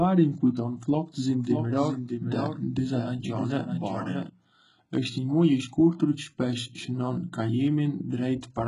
Fëlvari më kujton ftohtësinë dimërore dhe, në disa rajone, borën. Është një muaj i shkurtër çë shpesh shënon kalimin drejt